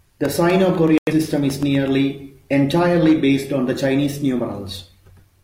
The Sino-Korean system is nearly entirely based on the Chinese numerals.